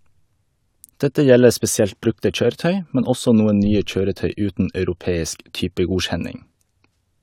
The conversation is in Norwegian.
Dette gjelder spesielt brukte kjøretøy, men også noen nye kjøretøy uten europeisk typegodkjenning.